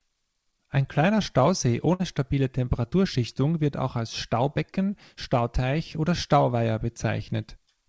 Ein kleiner Stausee ohne stabile Temperaturschichtung wird auch als "Staubecken, Stauteich" oder "Stauweiher" bezeichnet.